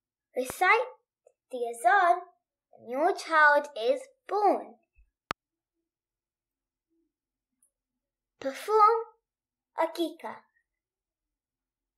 Recite the azan when your child is born. Perform akika.